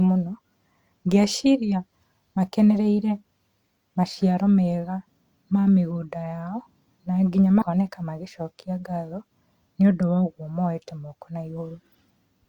mũno, ngeciria makenereire maciaro mega ma mĩgũnda yao na nginya makoneka magĩcokia ngatho, nĩũndũ wa ũguo moyene moko na igũrũ.